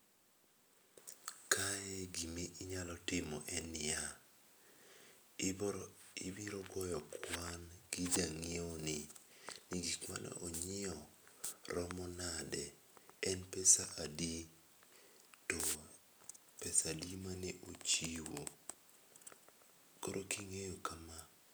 Kae gima inyalo timo en niya, ibiro ibiro goyo kwan gi jang'iew ni. Ni gik mane onyiew romo nade? En pesa adi? To pesa adi mane ochiwo? Koro king'eyo kama